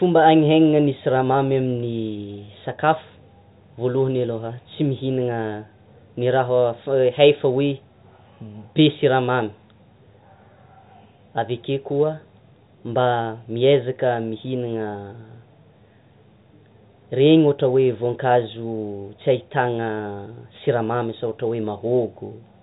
fomba hanihenana ny siramamy amin'ny sakafo, voalohany aloha tsy mihinana ny raha hay fa hoe: be siramamy, avakeo koa mba miezaka mihinana reny ohatra hoe voankazo tsy ahitana siramamy, asa ohatra ataoko hoe: mahôgo,